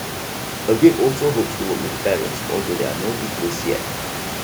Agape also hopes to work with parents although there are no details yet